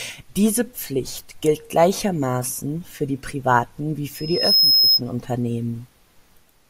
Diese Pflicht gilt gleichermaßen für die privaten wie für die öffentlichen Unternehmen.